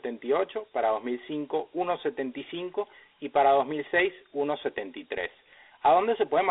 1,78, para 2005 1,75 y para 2006 1,73. ¿A dónde se puede